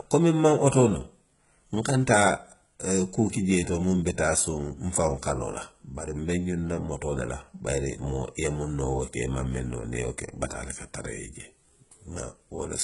komi nmaŋ otoo noo. nkana naa taa ee kuu ki jee to muŋ bi taa suŋ nfaŋo kaloo la, bari nbe nňunna motoo le la bayiri. Moo, i ye muŋ noo wo ke, i maŋ muŋ noo niŋ i ye wo ke, i be bataa le ka tara i ye jee. Nŋa wo le